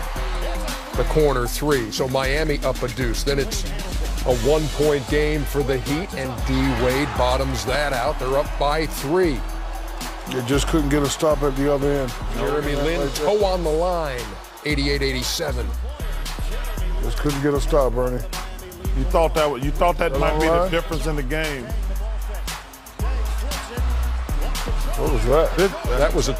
The corner three. So Miami up a deuce. Then it's a one-point game for the Heat, and D. Wade bottoms that out. They're up by three. They just couldn't get a stop at the other end. Jeremy Lin, toe on the line, 88-87. Just couldn't get a stop, Ernie. You thought that you thought that, might be the difference in the game. What was that? that was a